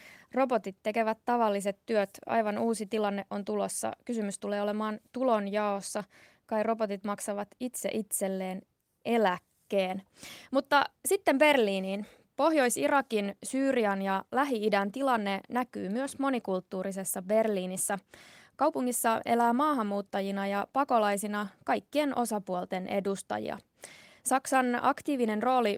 Robotit tekevät tavalliset työt. Aivan uusi tilanne on tulossa. Kysymys tulee olemaan tulonjaossa. Kai robotit maksavat itse itselleen eläkkeen. Mutta sitten Berliiniin. Pohjois-Irakin, Syyrian ja Lähi-idän tilanne näkyy myös monikulttuurisessa Berliinissä. Kaupungissa elää maahanmuuttajina ja pakolaisina kaikkien osapuolten edustajia. Saksan aktiivinen rooli